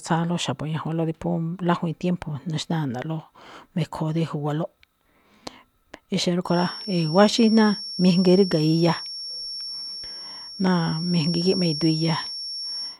tsáánlóꞌ xa̱bo̱ ñajwanlóꞌ dí phú lájwíin tiempo naxná ana̱ꞌlóꞌ ekhoo dí juwalóꞌ. Exe̱ rúꞌkho̱ rá, i̱wa̱á xí náa mijngi ríga̱ iya, náa mijngi gíꞌma iduu iya,